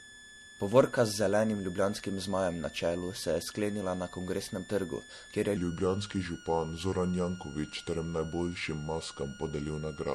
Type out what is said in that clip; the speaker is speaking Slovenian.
Povorka z zelenim ljubljanskim zmajem na čelu se je sklenila na Kongresnem trgu, kjer je ljubljanski župan Zoran Janković trem najboljšim maskam podelil nagrade.